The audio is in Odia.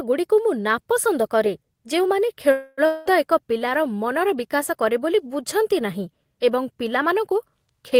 ମୁଁ ନାପସନ୍ଦ କରେ, ଯେଉଁମାନେ ଖେଳକୁଦ ଏକ ପିଲାର ମନର ବିକାଶ କରେ ବୋଲି ବୁଝନ୍ତି ନାହିଁ ଏବଂ ପିଲାମାନଙ୍କୁ